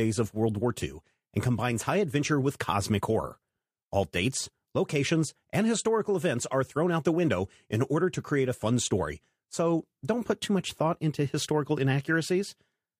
days of World War II and combines high adventure with cosmic horror. All dates, locations, and historical events are thrown out the window in order to create a fun story, so don't put too much thought into historical inaccuracies.